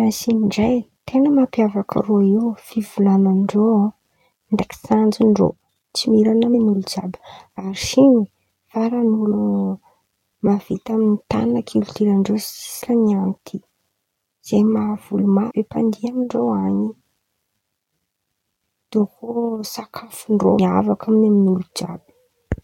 Sin̈y ndray ten̈a mampiavaky reo io fivolan̈andreo ndraiky sanjindreo, tsy miran̈a amy nin'olo jìàby ary Sin̈y faran̈y olo mavita mitan̈a kilitiorandreo ziosika nian̈y ty, zay mahavy olo maro be mpandeha an̈y. Bôkô sakafondreo miavaka aminy nin'olo jìàby.